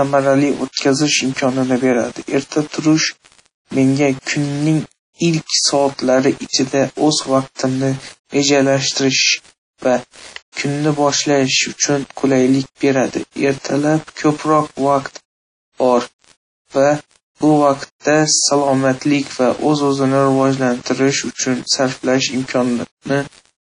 samarali o'tkazish imkonini beradi. Erta turish menga kunning ilk soatlari ichida o'z vaqtimni rejalashtirish va kunni boshlash uchun qulaylik beradi. Ertalab ko'proq vaqt bor va bu vaqtni salomatlik va o'z-o'zini rivojlantirish uchun sarflash imkonini